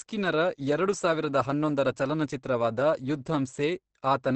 ಮಿಸ್ಕಿನರ ಎರಡು ಸಾವಿರದ ಹನ್ನೊಂದರ ಚಲನಚಿತ್ರವಾದ ಯುದ್ಧಮ್ ಸೇ ಆತನ